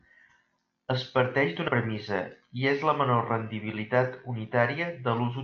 Es parteix d'una premissa, i és la menor rendibilitat unitària de l'ús